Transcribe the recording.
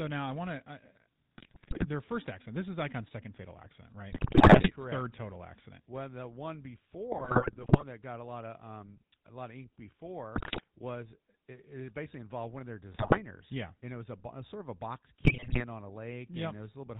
now I want to. Their first accident. This is Icon's second fatal accident, right? Already. That's correct. Third total accident. Well, the one before, the one that got a lot of um, a lot of ink before was it, it, basically involved one of their designers. Yeah, and it was a, a sort of a box canyon on a lake, and yep. it was a little bit